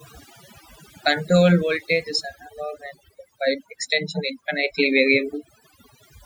Control voltage is analog and by extension infinitely variable.